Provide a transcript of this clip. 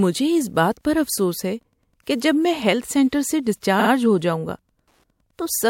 مجھے اس بات پر افسوس ہے کہ جب میں ہیلتھ سینٹر سے ڈسچارج ہو جاؤں گا تو سب